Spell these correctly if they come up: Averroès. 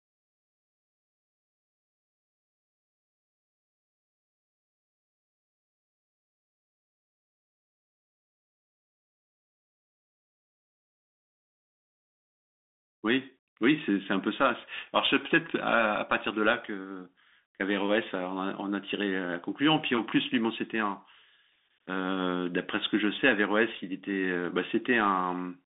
Oui, oui, c'est c'est un peu ça. Alors c'est peut-être à, à partir de là que qu'Averroès a- en a, en a tiré la conclusion. Puis en plus, lui, mon CT1, euh, d'après ce que je sais, Averroès, il était, euh, bah, c'était un,